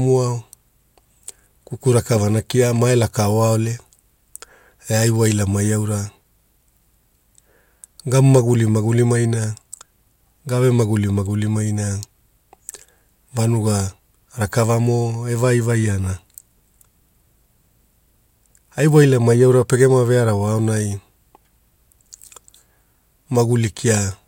kemuao, kuku rakavana mao laka oa ole e ai walami aura gam maguli magulia maina gave maguli maguli maina vanuga rakavamo evaivai ana. Ai wailamai auro pege vegarawa aonai maguli kia